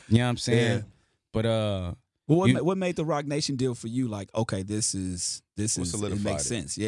You know what I'm saying? Yeah. But uh. Well, what, you, what made the Roc Nation deal for you? Like, okay, this is this is it makes sense.